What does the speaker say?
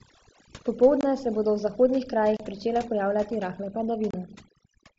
Popoldne se bodo v zahodnih krajih pričele pojavljati rahle padavine.